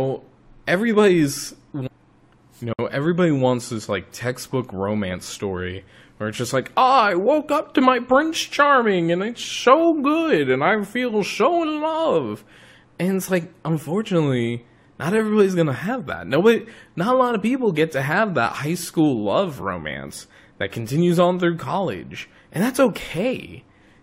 everybody's you know, everybody wants this like textbook romance story where it's just like, ah, oh, I woke up to my Prince Charming and it's so good and I feel so in love. And it's like, unfortunately, not everybody's gonna have that. Nobody, not a lot of people get to have that high school love romance that continues on through college, and that's okay.